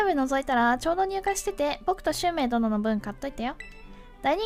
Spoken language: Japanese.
部覗いたらちょうど入荷してて、僕とシュンメイ殿の分買っといたよ。大人